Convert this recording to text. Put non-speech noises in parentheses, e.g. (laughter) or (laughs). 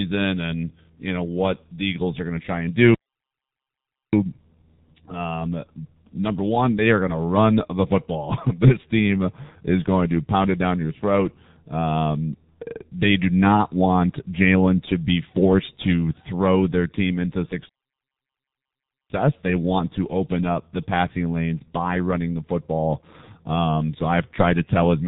season and you know what the Eagles are going to try and do. Um, number one, they are going to run the football. (laughs) this team is going to pound it down your throat. Um, they do not want Jalen to be forced to throw their team into success. They want to open up the passing lanes by running the football. Um, so I've tried to tell as